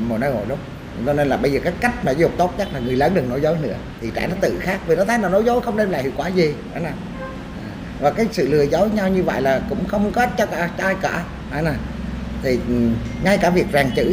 mọi nơi mọi lúc cho nên là bây giờ cái cách mà giáo dục tốt nhất là người lớn đừng nói dối nữa thì trẻ nó tự khác vì nó thấy là nói dối không đem lại hiệu quả gì đó nè và cái sự lừa dối nhau như vậy là cũng không có cho cả trai cả đó là thì ừ, ngay cả việc ràng chữ